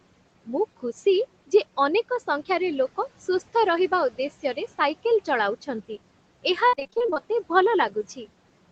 ମୁଁ ଖୁସି ଯେ ଅନେକ ସଂଖ୍ୟାରେ ଲୋକ ସୁସ୍ଥ ରହିବା ଉଦ୍ଦେଶ୍ୟରେ ସାଇକେଲ୍ ଚଳାଉଛନ୍ତି । ଏହା ଦେଖି ମୋତେ ଭଲ ଲାଗୁଛି।